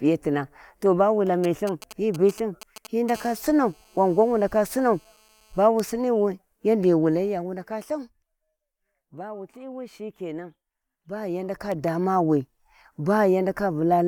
p`iyatina, to bawu lawithin hi ndaka sinau bawu siniwi yaudi wu layiya wuna wana kasau bawu ithiwi shikenan, ba yan ndaka damawi ba yan ndaka vula